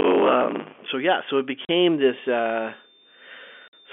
um, so yeah, so it became this. Uh, so